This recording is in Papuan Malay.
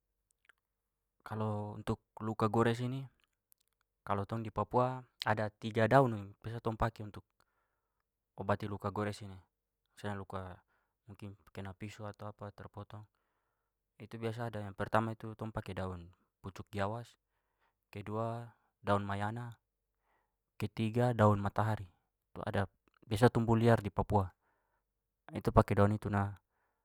Kalo untuk luka gores ini kalo tong di papua ada tiga daun yang biasa tong pake untuk obati luka gores ini. Misalnya luka mungkin kena piso atau apa terpotong. Itu biasa ada yang pertama itu tong pake daun pucuk giawas, kedua daun mayana, ketiga daun matahari. Itu ada biasa tumbuh liar di papua. Itu pakai daun itu. Nah,